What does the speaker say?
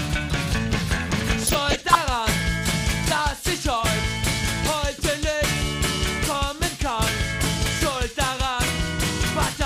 Schuld daran, dass ich heute, heute nicht kommen kann. Schuld daran, was